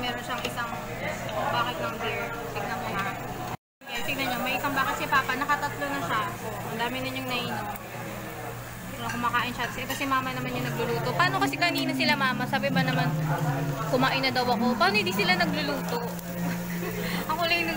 meron siyang isang bucket ng beer. Tignan mo nga. Tignan nyo, may isang bucket si papa. Nakatatlo na siya. Ang dami ninyo kumakain siya. Kasi, kasi mama naman yung nagluluto. Paano kasi kanina sila mama, sabi ba naman, kumain na daw ako. Paano hindi sila nagluluto? ako lang yung